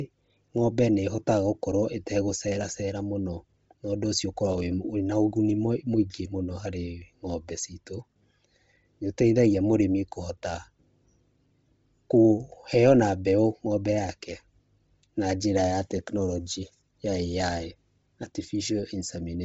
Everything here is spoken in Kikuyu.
ng'ombe nĩ hotaga gũkorwo ĩtegũceracera mũno na ũndũ ũcio ũkoragwo wĩna ũguni mũingĩ harĩ ng'ombe citũ, nĩ ũteithagia mũrĩmi kũhota kũheo ona mbeũ ng'ombe yake na njĩra ya tekinoronjĩ ya AI Artificial Insemination